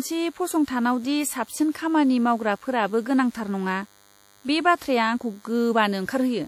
मोनसे फसंथानावदि साबसिन खामानि मावग्राफोराबो गोनांथार नङा, बे बाथ्राया आंखौ गोबानो ओंखारहोयो।